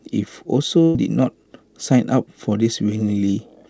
if also did not sign up for this willingly